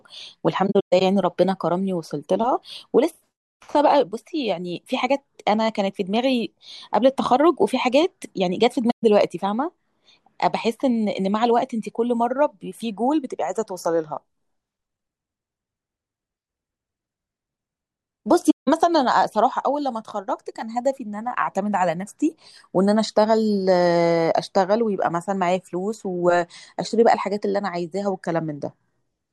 والحمد لله يعني ربنا كرمني ووصلت لها ولسه بقى بصي يعني في حاجات انا كانت في دماغي قبل التخرج وفي حاجات يعني جت في دماغي دلوقتي فاهمه بحس ان ان مع الوقت انت كل مره بي- في جول بتبقي عايزه توصلي لها بصي مثلا انا صراحه اول لما اتخرجت كان هدفي ان انا اعتمد على نفسي وان انا اشتغل اشتغل ويبقى مثلا معايا فلوس واشتري بقى الحاجات اللي انا عايزاها والكلام من ده